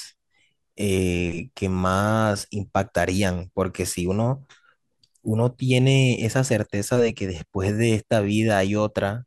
eh, que más impactarían, porque si uno, uno tiene esa certeza de que después de esta vida hay otra